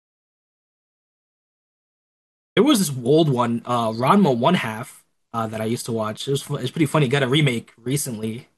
there was this old one, uh, Ranma One Half, uh, that I used to watch. It was fu- it's pretty funny. Got a remake recently.